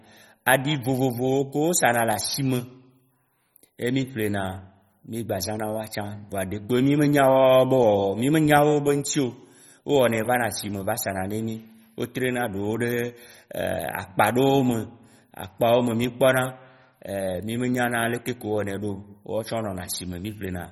Aɖi vivovowo kewo sa na le asi me ye mì ƒlena, mì gba zãna woawo tsã voa ɖekpo mì me nya woawoa be wɔwɔ, mì me nya wo be ŋti o. Wo wɔ nɛ va na asime va sa na ne mí. Wo trena ɖewo ɖe akpa ɖewo me, akpawo me mì kpɔna, mì me nyana leke wo wɔnɛ ɖo woawo tsã wo nɔna asime mí ƒlena